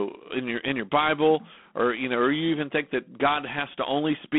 in your in your Bible, or you know, or you even think that God has to only speak